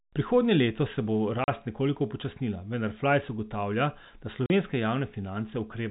Prihodnje leto se bo rast nekoliko upočasnila, vendar Flajs ugotavlja, da slovenske javne finance okrevajo.